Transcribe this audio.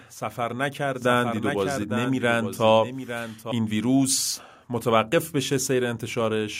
سفر نکردن دید و بازدید نمیرن تا این ویروس متوقف بشه سیر انتشارش